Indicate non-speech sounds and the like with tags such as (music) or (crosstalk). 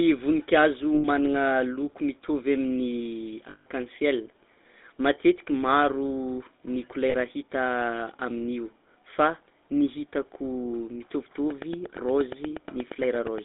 (hesitation) voninkazo managna loko mitovy amin'ny (hesitation) arc en ciel matetiky maro (hesitation) ny couleur hita (hesitation) amin'io fa ny hitako mitôvitôvy raozy ny fleur raozy.